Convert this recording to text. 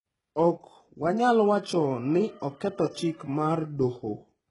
Ok wanyal wacho ni ne oketho chik mar doho''.